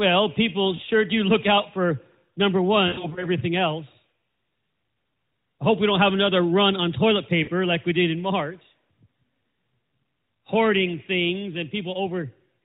Well, people sure do look out for number one over everything else. I hope we don't have another run on toilet paper like we did in March. Hoarding things and people over,